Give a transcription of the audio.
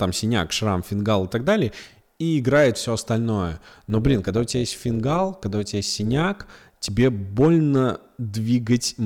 там синяк, шрам, фингал и так далее, и играет все остальное. Но, блин, когда у тебя есть фингал, когда у тебя есть синяк, тебе больно двигать